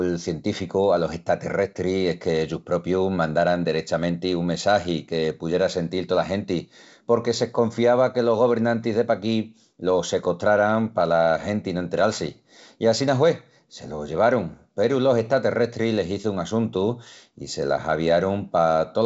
científicu alos estaterrestris es que ellus propius mandaran derechamenti un messagi que puyera sentil tola genti, porque s'esconfiava que los governantis de paquí lo secostraran pala genti no enteral-si. I assina hue, se lo llevarun, peru los estaterrestris le hizun assuntu i se las aviarun pa tola